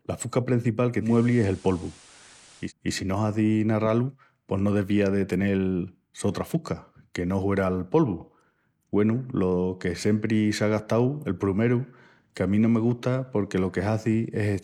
la fusca prencipal que tieni un muebli es el polvu i si no hazis ná ralu pos no devía de tenel otra fusca que no huera'l polvu. Güenu, lo que siempri s'á gastau, el prumeru, qu'a mí no gusta porque lo que hazi es